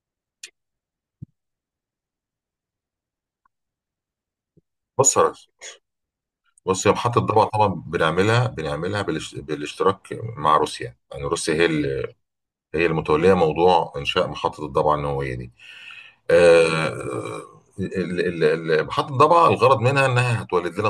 بص يا ريس بص يا محطه الضبعه طبعا بنعملها بنعملها بالاش- بالاشتراك مع روسيا يعني روسيا هي ال- هي المتوليه موضوع انشاء محطه الضبعه النوويه دي آه، ال- ال- ال- محطه الضبعه الغرض منها انها هتولد لنا